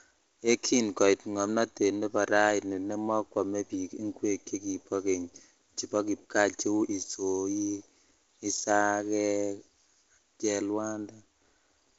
ye kin koit ngomnotet ne bo raini nemokwome bik ingwek chekobo kenye chebo kipkaa cheu isoik ,isagek ak chelwanda.